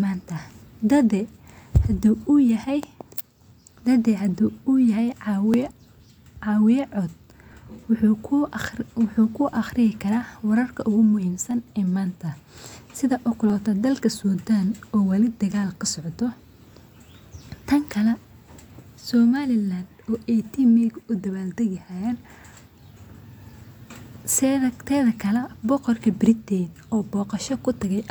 manta